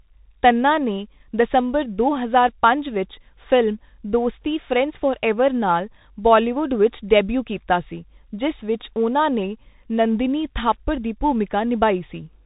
ਤੰਨਾ ਨੇ ਦਸੰਬਰ ਦੋ ਹਜ਼ਾਰ ਪੰਜ ਵਿੱਚ ਫ਼ਿਲਮ ਦੋਸਤੀ ਫਰੈਂਡਜ਼ ਫਾਰਐਵਰ ਨਾਲ ਬਾਲੀਵੁੱਡ ਵਿੱਚ ਡੈਬਿਊ ਕੀਤਾ ਸੀ, ਜਿਸ ਵਿੱਚ ਉਹਨਾਂ ਨੇ ਨੰਦਿਨੀ ਥਾਪਰ ਦੀ ਭੂਮਿਕਾ ਨਿਭਾਈ ਸੀ।